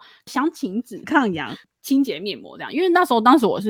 香芹止抗氧清洁面膜这样。因为那时候当时我